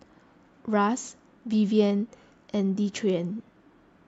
Ras Vivien and Dequan